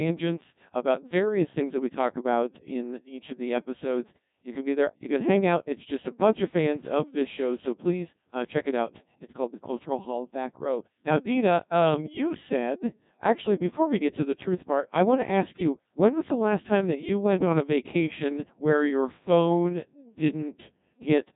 tangents about various things that we talk about in each of the episodes you can be there you can hang out it's just a bunch of fans of this show so please uh, check it out it's called the cultural hall back row now dina um, you said actually before we get to the truth part i want to ask you when was the last time that you went on a vacation where your phone didn't get